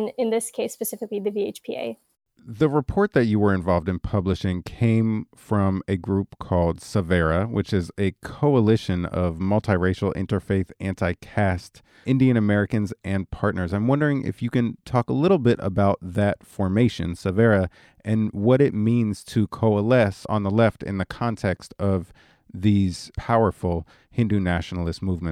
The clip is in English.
in this case, specifically the VHPA the report that you were involved in publishing came from a group called Savera, which is a coalition of multiracial, interfaith, anti caste Indian Americans and partners. I'm wondering if you can talk a little bit about that formation, Savera, and what it means to coalesce on the left in the context of these powerful Hindu nationalist movements